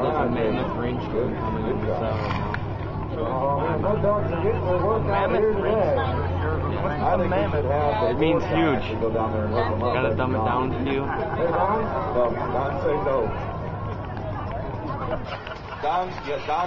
don't work out here today. I think mammoth have it means huge. Go down there and look them up. Gotta dumb it down to you. Hey, Don? Don, say no. Don's, yeah, Don's